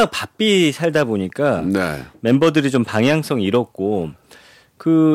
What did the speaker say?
바삐 살다 보니까 네. 멤버들이 좀 방향성 잃었고 그